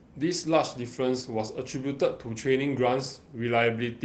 this large difference was attributed to training grants reliability